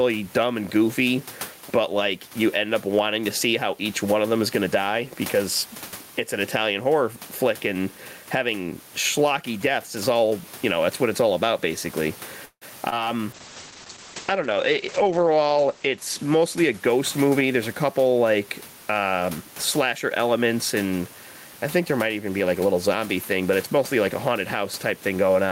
really dumb and goofy, but like you end up wanting to see how each one of them is going to die because it's an Italian horror flick, and having schlocky deaths is all you know that's what it's all about basically um i don't know it, overall it's mostly a ghost movie there's a couple like um slasher elements and i think there might even be like a little zombie thing but it's mostly like a haunted house type thing going